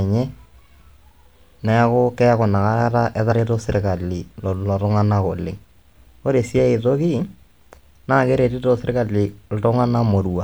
enye, neeku keeku inakata etareto serkali lelo tung'anak oleng'. Ore sii ai toki naake eretito serkali iltung'anak moruak